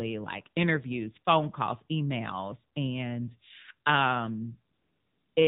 like interviews, phone calls, emails. And um,